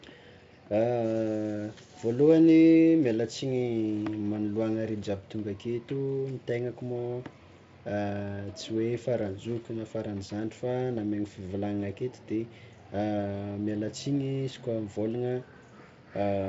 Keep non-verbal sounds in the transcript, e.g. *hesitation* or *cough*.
*hesitation* Voalohany miala tsiny manoloana are jiaby tonga aketo ny tegnazko moa *hesitation* tsy hoe faran'ny zoky na faran'ny zandry fa namegna fivolagnana aketo de *hesitation* miala tsiny izy koa mivôlagna